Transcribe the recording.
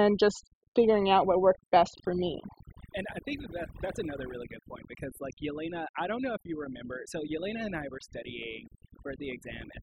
just figuring out what worked best for me. And I think that, that that's another really good point because, like Yelena, I don't know if you remember. So Yelena and I were studying for the exam at